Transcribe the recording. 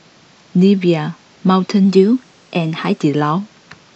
Nivea Mountain Dew and Hai Di Lao